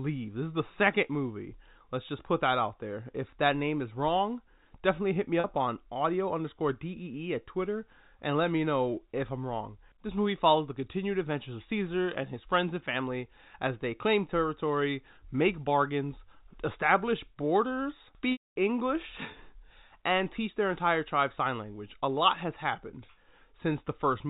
believe. This is the second movie. Let's just put that out there. If that name is wrong, definitely hit me up on audio underscore DEE at Twitter and let me know if I'm wrong. This movie follows the continued adventures of Caesar and his friends and family as they claim territory, make bargains, establish borders, speak English, and teach their entire tribe sign language. A lot has happened since the first